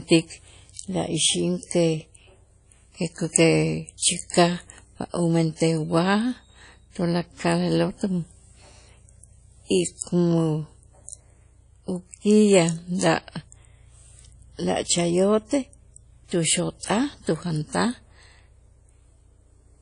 ujantik la ixi'im que chäkaj umentej ub'aj tulakaloo' tu y como uguía da la chayotej tuxot'aj tujantaj